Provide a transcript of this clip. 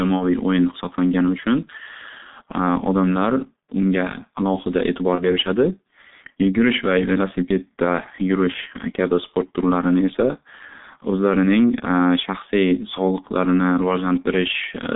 jamoaviy o'yin xisoblangani uchun odamlar unga alohida e'tibor berishadi. Yugurish va velosipedda yurish kabi sport turlarini esa o'zlarining shaxsiy sog'liqlarini rivojlantirish